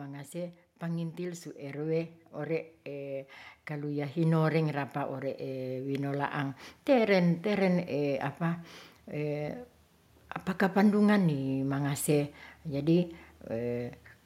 kunemangase pangintil su erwe ore' kaluya hinoreng rapa ore' winolaang teren teren kapandungan ni mangase, jadi